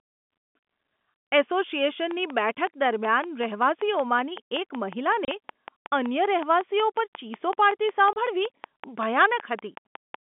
એસોસિએશનની બેઠક દરમિયાન રહેવાસીઓમાંની એક મહિલાને અન્ય રહેવાસીઓ પર ચીસો પાડતી સાંભળવી ભયાનક હતી.